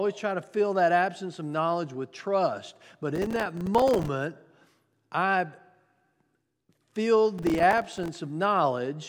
try to fill that absence of knowledge with trust. But in that moment, I filled the absence of knowledge